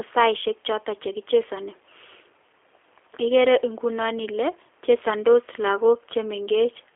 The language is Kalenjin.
saishek choton chekichesoni, ikeree ng'unon ilee chesondos lokok chemeng'ech